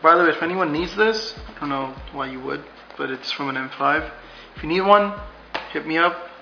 By the way, if anyone needs this, I don't know why you would, but it's from an M5. If you need one, hit me up.